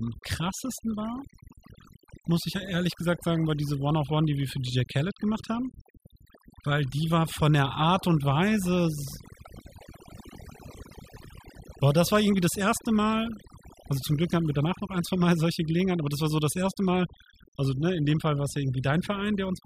am krassesten war, muss ich ehrlich gesagt sagen, war diese One of One, die wir für DJ Khaled gemacht haben, weil die war von der Art und Weise Boah, das war irgendwie das erste Mal. Also zum Glück hatten wir danach noch ein, zwei Mal solche Gelegenheiten, aber das war so das erste Mal. Also ne, in dem Fall war es ja irgendwie dein Verein, der uns